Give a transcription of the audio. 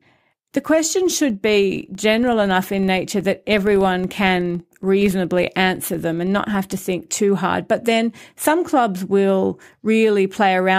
The question should be general enough in nature that everyone can reasonably answer them and not have to think too hard. But then some clubs will really play around